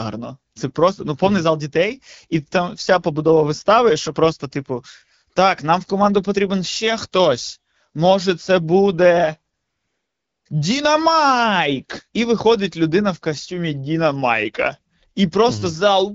Це просто ну, повний зал дітей, і там вся побудова вистави, що просто, типу, так, нам в команду потрібен ще хтось. Може, це буде. Діна Майк! І виходить людина в костюмі Діна Майка. І просто mm-hmm. зал